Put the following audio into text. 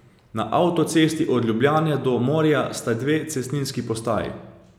Na avtocesti od Ljubljane do morja sta dve cestninski postaji.